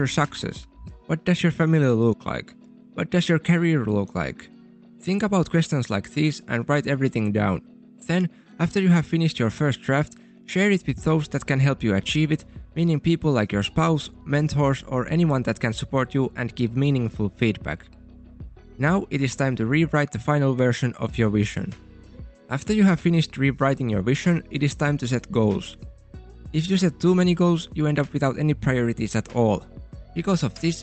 success? What does your family look like? What does your career look like? Think about questions like these and write everything down. Then, after you have finished your first draft, share it with those that can help you achieve it, meaning people like your spouse, mentors, or anyone that can support you and give meaningful feedback. Now it is time to rewrite the final version of your vision. After you have finished rewriting your vision, it is time to set goals. If you set too many goals, you end up without any priorities at all. Because of this,